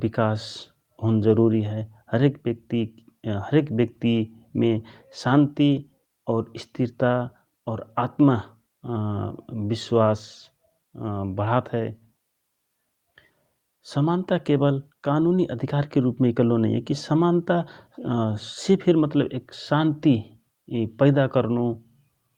विकास होन जरूरी हए हरेक व्यक्ति मे शान्ति और स्थिरता और आत्म विश्वास वढात हए । समान्ता केवल कनुनी अधिकार इकल्लो नैया कि समान्त से फिर शान्ति पैदा करनो